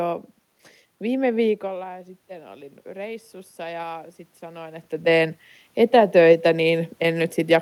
jo viime viikolla ja sitten olin reissussa ja sitten sanoin, että teen etätöitä, niin en nyt sitten